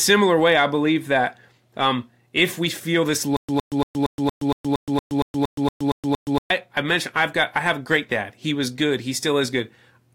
similar way, I believe that um, if we feel this I, I mentioned I've got I have a great dad. He was good. He still is good.